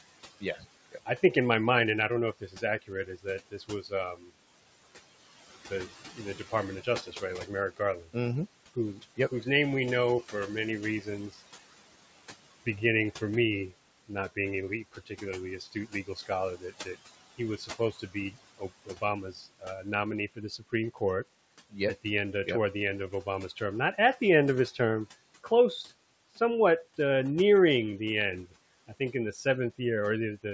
yes, yep. I think in my mind, and I don't know if this is accurate, is that this was um, the the Department of Justice, right? Like Merrick Garland, mm-hmm. who yep. whose name we know for many reasons, beginning for me not being a particularly astute legal scholar that that he was supposed to be Obama's uh, nominee for the Supreme Court yep. at the end of, yep. toward the end of Obama's term, not at the end of his term, close somewhat uh, nearing the end. I think in the seventh year or the the,